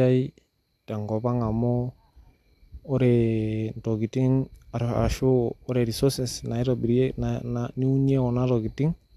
siai tenkop ang' amu ore intokitin arashu ore resources naitobirieki kuna tokitin